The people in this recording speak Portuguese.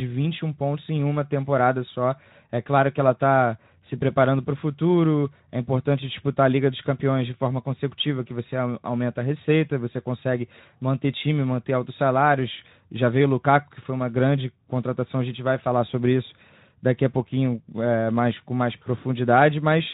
de 21 pontos em uma temporada só. É claro que ela está se preparando para o futuro, é importante disputar a Liga dos Campeões de forma consecutiva, que você aumenta a receita, você consegue manter time, manter altos salários. Já veio o Lukaku, que foi uma grande contratação, a gente vai falar sobre isso daqui a pouquinho é, mais, com mais profundidade, mas